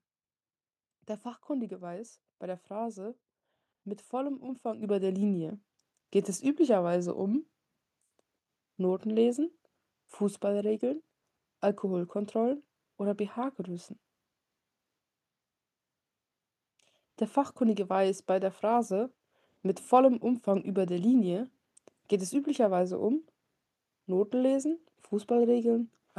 Der Fachkundige weiß, bei der Phrase mit vollem Umfang über der Linie geht es üblicherweise um Notenlesen, Fußballregeln, Alkoholkontrollen oder pH-Größen. Der Fachkundige weiß, bei der Phrase mit vollem Umfang über der Linie geht es üblicherweise um Notenlesen, Fußballregeln,